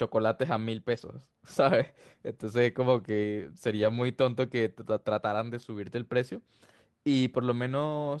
chocolates a mil pesos, ¿sabes? Entonces, como que sería muy tonto que tra- trataran de subirte el precio y por lo menos